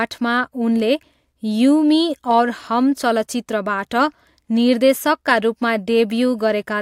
आठमा उनले you me Aur Hum चलचित्रबाट निर्देशकका रूपमा डेब्यू गरेका